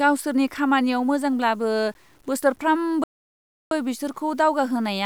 गावसोरनि खामानियाव मोजांब्लाबो बोसोरफ्रामबो बिसोरखौ दावगाहोनाया